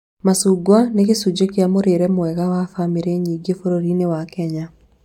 Macungwa nĩ gĩcunjĩ kĩa mũrĩre mwega wa bamĩrĩ nyingĩ bũrũri-inĩwa Kenya